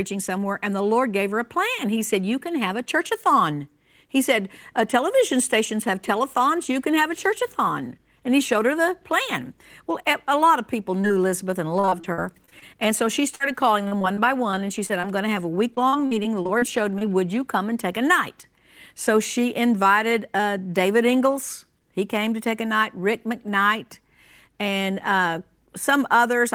preaching somewhere, and the Lord gave her a plan. He said, You can have a churchathon. He said, uh, Television stations have telethons, you can have a churchathon and he showed her the plan. Well, a lot of people knew Elizabeth and loved her. And so she started calling them one by one and she said, I'm going to have a week long meeting. The Lord showed me, would you come and take a night? So she invited uh, David Ingles. He came to take a night, Rick McKnight, and uh, some others.